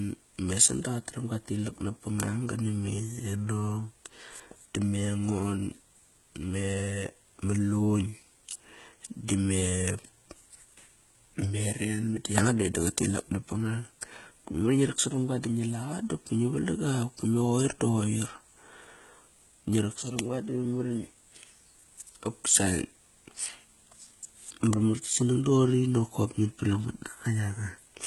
Mesan da qatram qat tilak nap pang nang kana me nong dame engon me mulun dime meren Meda yanga da ngat tilak napangang. Memari ngi rak saramga di ngi laqa dopki ngi valang ga qopki me qoir da qoir Ngirak saram ga di memar ingi qopkisa Marmar gisnang doqori nokop Ngit palang mat nanga yanga.